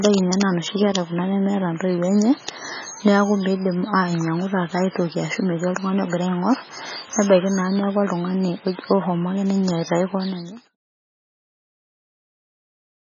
inye nanoshi kera nemeeta ntoiwuo enye, neeku midim ainyang'u taata aitoki ashu metii oltung'ani ogira aing'or, nebaiki naa neeku oltung'ani ohomo ake ninye aitau keon enye nelo ainyang'aki endaa, neeku